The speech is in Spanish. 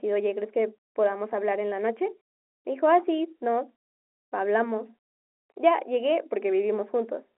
así, oye, ¿crees que podamos hablar en la noche? Me dijo, ah, sí, no, hablamos. Ya, llegué porque vivimos juntos.